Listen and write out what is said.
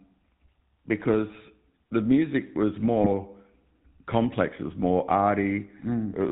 because the music was more complex. It was more arty. Mm. It